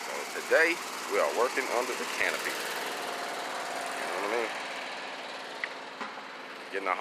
So today, we are working under the canopy. getting a